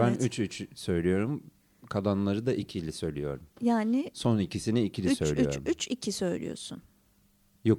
Ben 3 3 söylüyorum. Kalanları da ikili söylüyorum. Yani son ikisini ikili üç, söylüyorum. 3 3 2 söylüyorsun. Yok